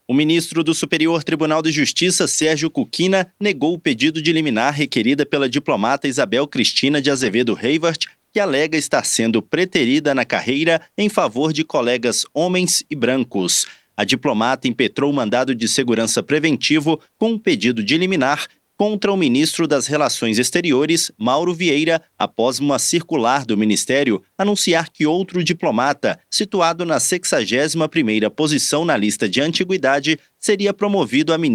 O ministro do Superior Tribunal de Justiça, Sérgio Cuquina, negou o pedido de liminar requerida pela diplomata Isabel Cristina de Azevedo Reivart, que alega estar sendo preterida na carreira em favor de colegas homens e brancos. A diplomata impetrou o mandado de segurança preventivo com um pedido de liminar contra o ministro das Relações Exteriores, Mauro Vieira, após uma circular do ministério anunciar que outro diplomata, situado na 61ª posição na lista de antiguidade, seria promovido a